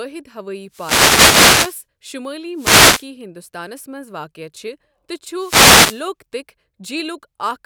وٲحِد ہوٲیی پارک یۄس شمٲلی مشرقی ہندوستانَس منٛز واقعہ چھِ تہٕ چھُ لوکتِک جِیٖلُک اکھ